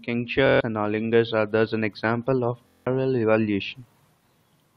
kinkajous and olingos are thus an example of parallel evolution.